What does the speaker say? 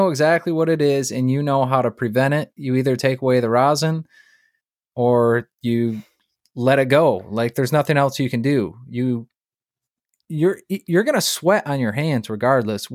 exactly what it is, and you know how to prevent it. You either take away the rosin or you let it go. Like there's nothing else you can do. You you're you're going to sweat on your hands regardless